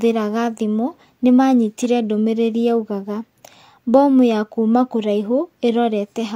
maahũthagĩra thimũ nĩ maanyitire ndũmĩrĩri yaugaga: Bomu ya kuuma kũraihu ĩrorete